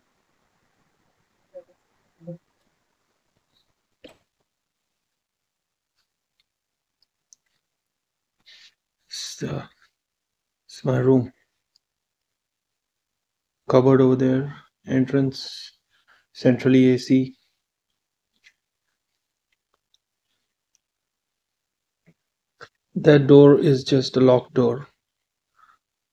So, uh, it's my room. Cupboard over there, entrance, centrally AC. That door is just a locked door.